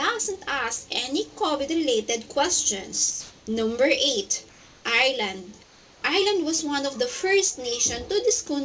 doesn't ask any COVID-related questions. Number 8. Ireland Ireland was one of the first nations to